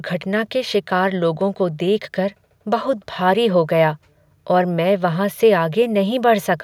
दुर्घटना के शिकार लोगों को देख कर बहुत भारी हो गया और मैं वहाँ से आगे नहीं बढ़ सका।